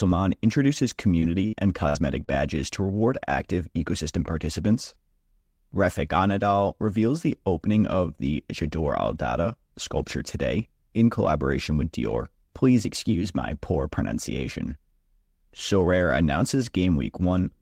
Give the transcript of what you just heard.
Pixelmon introduces community and cosmetic badges to reward active ecosystem participants. Refik Anadol reveals the opening of the Jador Aldada sculpture today in collaboration with Dior. Please excuse my poor pronunciation. Sorare announces game week 1